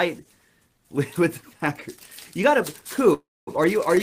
with, with the Packers. You gotta Coop. Are you are